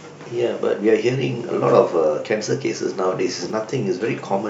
ya but we are hearing a lot of uh cancer cases nowadays it's nothing it's very common